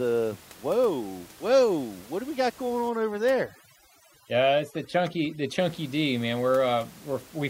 the whoa, whoa, what do we got going on over there? Yeah, it's the chunky, the chunky D, man. We're uh, we're we